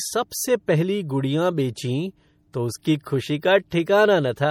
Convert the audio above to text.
सबसे पहली गुड़ियाँ बेचीं तो उसकी खुशी का ठिकाना न था।